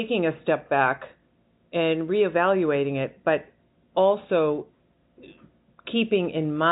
taking a step back and reevaluating it but also keeping in